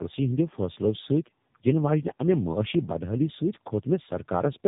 policy ہٕنٛدیو فیصلو سۭتۍ ینہٕ واجنہ امہ معٲشی بدحٲلی سۭتۍ کھوٚت مےٚ سرکارس